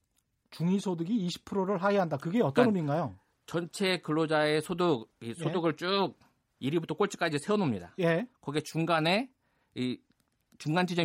중위소득이 20%를 하회한다. 그게 어떤 그러니까 의미인가요? 전체 근로자의 소득 예. 소득을 예. 쭉 1위부터 꼴찌까지 세워놓습니다. 예. 거기에 중간에 이 중간 지점